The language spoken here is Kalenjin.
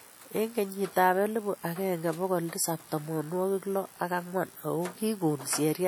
Eng kenyitab elbu agenge bokol tisab tamanwogik loo ak angwan ago kigon Sheria